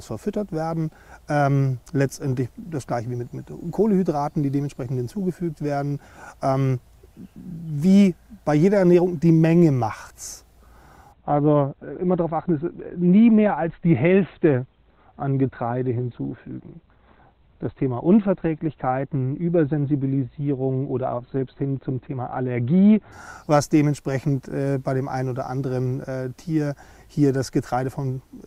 verfüttert werden. Ähm, letztendlich das gleiche wie mit, mit, Kohlehydraten, die dementsprechend hinzugefügt werden. Ähm, wie bei jeder Ernährung, die Menge macht's. Also äh, immer darauf achten, äh, nie mehr als die Hälfte an Getreide hinzufügen das Thema Unverträglichkeiten, Übersensibilisierung oder auch selbst hin zum Thema Allergie, was dementsprechend äh, bei dem einen oder anderen äh, Tier hier das Getreide vom